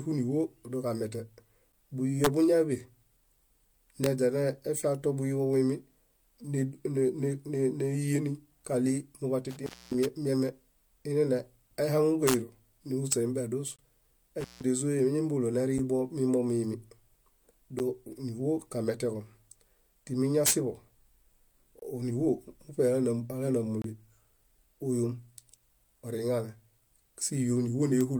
níɦuo doġamete buyio buñaḃe neźanefia tobuyiḃo buimi néyieni kaɭi muḃatitiman miame ineahaŋu ġáyiro, muśeambieidus añadizoe eñariilo neɭew tomimo muimi dó ġamete timiñasiḃo níɦuo muṗealanamuli óoriŋale síɦio miñahulo.